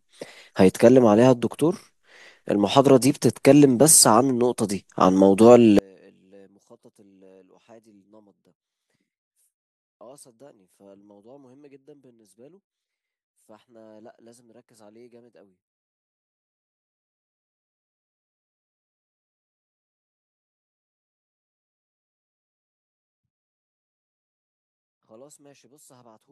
هيتكلم عليها الدكتور المحاضرة دي بتتكلم بس عن النقطة دي عن موضوع ال- المخطط ال- الأحادي النمط ده اه صدقني فالموضوع مهم جدا بالنسبة له فاحنا لا لازم نركز عليه جامد قوي خلاص ماشي بص هبعتهولك